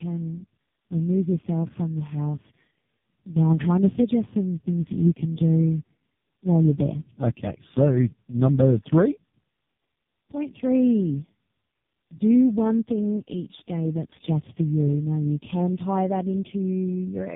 can remove yourself from the house, then I'm trying to suggest some things that you can do while you're there. Okay. So, number three. Point three do one thing each day that's just for you. Now, you can tie that into your